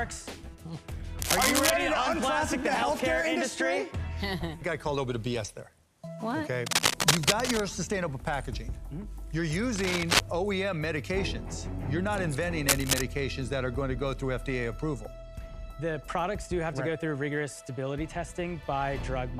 sharks, are, are you, you, ready, ready to unplastic, the healthcare, industry? industry? industry? I called over to BS there. What? Okay. You've got your sustainable packaging. Mm -hmm. You're using OEM medications. You're not inventing any medications that are going to go through FDA approval. The products do have to right. go through rigorous stability testing by drug